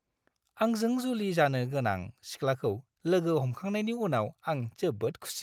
आंजों जुलि जानो गोनां सिख्लाखौ लोगो हमखांनायनि उनाव आं जोबोद खुसि।